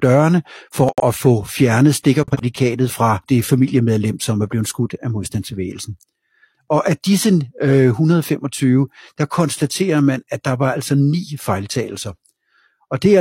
dørene for at få fjernet stikkerprædikatet fra det familiemedlem, som er blevet skudt af modstandsbevægelsen. Og af disse øh, 125, der konstaterer man, at der var altså ni fejltagelser. Og det er